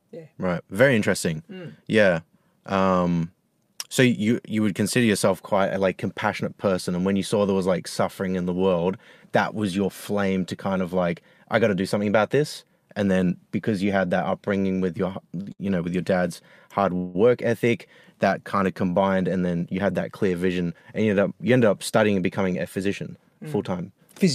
Yeah. Right. Very interesting. Mm. Yeah. Um, so you you would consider yourself quite a like compassionate person, and when you saw there was like suffering in the world, that was your flame to kind of like I got to do something about this. And then because you had that upbringing with your you know with your dad's hard work ethic, that kind of combined, and then you had that clear vision, and you ended up you ended up studying and becoming a physician mm. full time